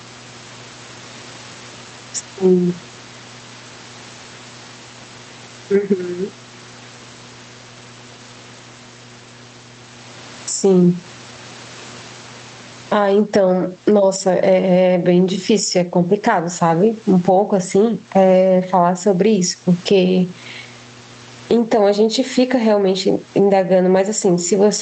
sim, uhum, sim. Ah, então, nossa, é, é bem difícil, é complicado, sabe? Um pouco assim, é, falar sobre isso, porque Então, a gente fica realmente indagando, mas assim, se você